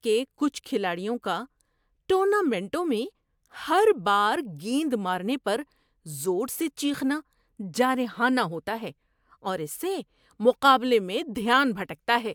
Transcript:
کے کچھ کھلاڑیوں کا ٹورنامنٹوں میں ہر بار گیند مارنے پر زور سے چیخنا جارحانہ ہوتا ہے اور اس سے مقابلے میں دھیان بھٹکتا ہے۔